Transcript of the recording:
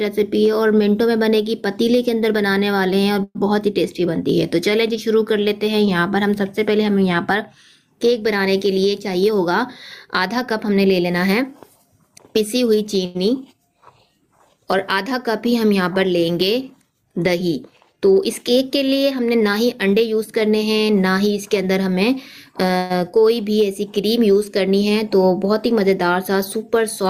recipe है और मिनटों में बनेगी पतीले के अंदर बनाने वाले हैं और बहुत ही टेस्टी बनती है तो चले जी शुरू कर लेते हैं यहाँ पर हम सबसे पहले हमें यहाँ पर केक बनाने के लिए चाहिए होगा आधा कप हमने ले लेना है पिसी हुई चीनी और आधा कप ही हम यहाँ पर लेंगे दही तो इस केक के लिए हमने ना ही अंडे यूज़ करने हैं ना ही इसके अंदर हमें आ, कोई भी ऐसी क्रीम यूज़ करनी है तो बहुत ही मज़ेदार सा सुपर